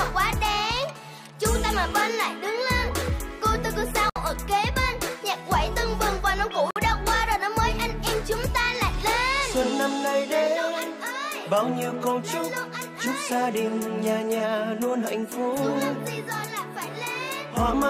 mà quá đáng Chúng ta mà bên lại đứng tôi cứ sao ở kế bên nhạc quậy tưng bừng và năm cũ đã qua rồi nó mới anh em chúng ta lại lên xuân năm nay đến bao nhiêu câu chúc chúc gia đình nhà nhà luôn hạnh phúc hoa mai